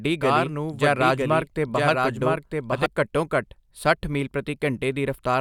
ਕਾਰ ਨੂੰ ਵੱਡੀ ਗਲੀ ਜਾਂ ਰਾਜਮਾਰਗ 'ਤੇ ਬਾਹਰ ਕੱਢੋ ਅਤੇ ਘੱਟੋ ਘੱਟ ਸੱਠ ਮੀਲ ਪ੍ਰਤੀ ਘੰਟੇ ਦੀ ਰਫ਼ਤਾਰ